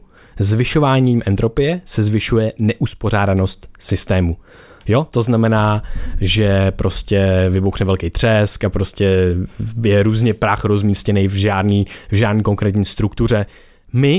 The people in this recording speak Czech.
Zvyšováním entropie se zvyšuje neuspořádanost systému. Jo, to znamená, že prostě vybuchne velký třesk a prostě je různě prach rozmístěný v žádný, v žádný konkrétní struktuře. My